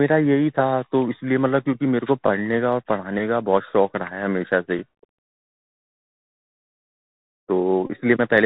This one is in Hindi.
मेरा यही था तो इसलिए मतलब क्योंकि मेरे को पढ़ने का और पढ़ाने का बहुत शौक रहा है हमेशा से तो इसलिए मैं पहले